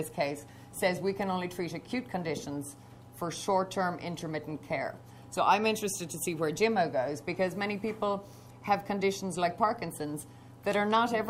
this case, says we can only treat acute conditions for short-term intermittent care. So I'm interested to see where Jimmo goes because many people have conditions like Parkinson's that are not ever